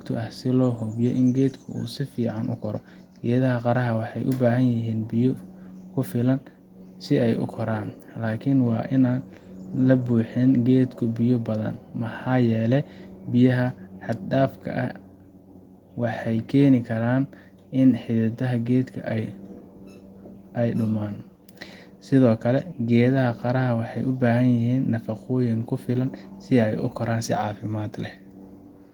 ah si loo hubiyo in geedku uu si fiican u koro. Geedaha qaraha waxay u baahan yihiin biyo ku filan si ay u koraan, laakiin waa in aan la buuxin geedku biyo badan, maxaa yeelay biyaha xad dhaafka ahi waxay keeni karaan in xididada geedka ay . Sidoo kaldhumaane, geedaha qaraha waxay u baahan yihiin nafaqooyin ku filan si ay u koraan si caafimaad leh.